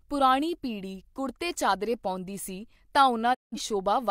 ਪੁਰਾਣੀ ਪੀੜ੍ਹੀ ਕੁੜਤੇ ਚਾਦਰੇ ਪਾਉਂਦੀ ਸੀ ਤਾਂ ਉਹਨਾਂ ਸ਼ੋਭਾ